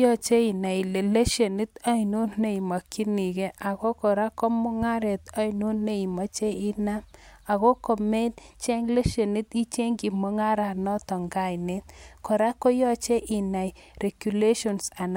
koyoche inai ile lesenit ainon neimokchinigei, ago kora ko mung'aret ainon neimoche inam, ago komecheng lesenit icheng'chi mung'ara notok kainet. Kora koyoche inai regulations anan